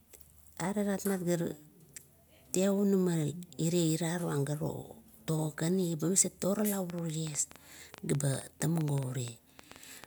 are fapmat tia unama ire ira rung ba maset orala uro ties, pa